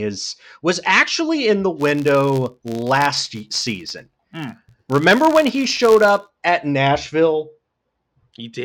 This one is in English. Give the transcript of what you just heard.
is was actually in the window last season. Mm. Remember when he showed up at Nashville? He